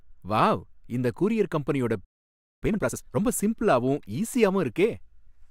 Wow! இந்த courier கம்பெனியோட payment process ரொம்ப சிம்பிளாவும் ஈசியாவும் இருக்கே!